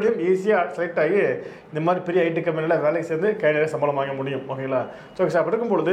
ஈஸியாக செலக்ட் ஆகி இந்த மாதிரி பெரிய ஐடி கம்பெனியில் வேலைக்கு சேர்ந்து கைநிலை சம்பளம் வாங்க முடியும் ஓகேங்களா ஸோ அப்படி இருக்கும்பொழுது